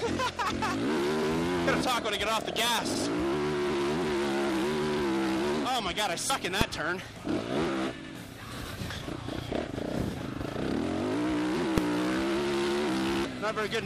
Gotta talk when I get off the gas. Oh my God, I suck in that turn. Not very good in